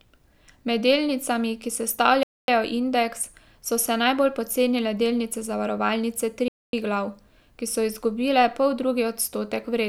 Med delnicami, ki sestavljajo indeks, so se najbolj pocenile delnice Zavarovalnice Triglav, ki so izgubile poldrugi odstotek